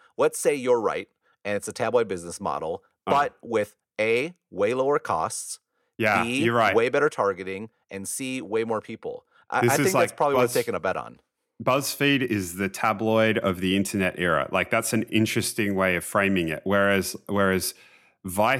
let's say you're right, and it's a tabloid business model, but uh with a, way lower costs. Yeah, B, you're right. Way better targeting, and C, way more people. I, I think like that's probably Buzz, worth taking a bet on. BuzzFeed is the tabloid of the internet era. Like that's an interesting way of framing it. Whereas, whereas Vice